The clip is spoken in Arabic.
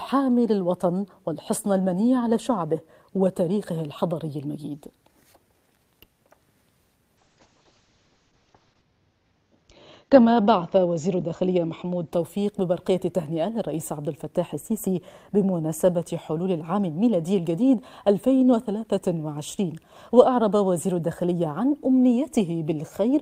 الحامي للوطن والحصن المنيع لشعبه وتاريخه الحضري المجيد كما بعث وزير الداخلية محمود توفيق ببرقية تهنئة للرئيس عبد الفتاح السيسي بمناسبة حلول العام الميلادي الجديد 2023 وأعرب وزير الداخلية عن أمنيته بالخير